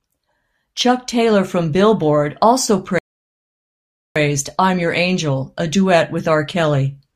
Chuck Taylor from "Billboard" also praised "I'm Your Angel", a duet with R. Kelly.